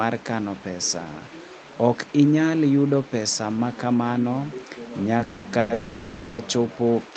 mar kano pesa. Ok inyal yudo pesa makamano nyaka chop